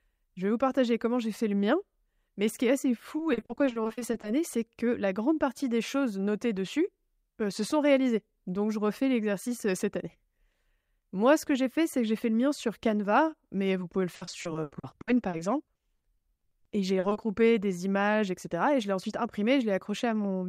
Je vais vous partager comment j'ai fait le mien, mais ce qui est assez fou et pourquoi je le refais cette année, c'est que la grande partie des choses notées dessus, euh, se sont réalisés Donc je refais l'exercice euh, cette année. Moi, ce que j'ai fait, c'est que j'ai fait le mien sur Canva, mais vous pouvez le faire sur euh, PowerPoint, par exemple. Et j'ai regroupé des images, etc. Et je l'ai ensuite imprimé, je l'ai accroché à mon